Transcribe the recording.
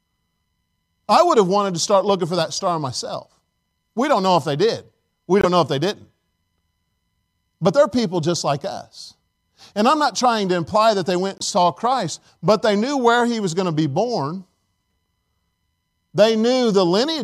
I would have wanted to start looking for that star myself. We don't know if they did. We don't know if they didn't. But they're people just like us. And I'm not trying to imply that they went saw Christ, but they knew where he was going to be born. They knew the lineage